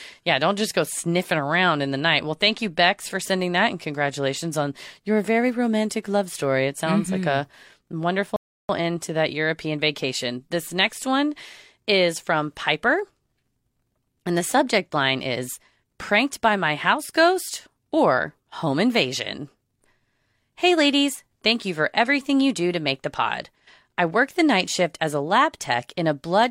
yeah, don't just go sniffing around in the night. Well, thank you, Bex, for sending that, and congratulations on your very romantic love story. It sounds mm-hmm. like a wonderful end to that European vacation. This next one is from Piper, and the subject line is "Pranked by my house ghost" or home invasion. Hey, ladies, thank you for everything you do to make the pod. I work the night shift as a lab tech in a blood